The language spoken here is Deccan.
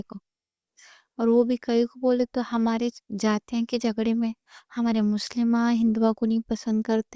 دیکھو۔ اور وہ بھی کائیں کوں بولے تو، ہمارے جاتیاں کے جھگڑے میں ہمارے مسلمان ہندو کو نہیں پسند کرتے،